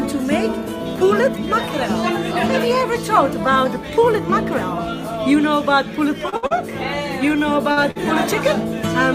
to make pullet mackerel. Have you ever thought about pullet mackerel? You know about pullet pork? You know about pullet chicken? I'll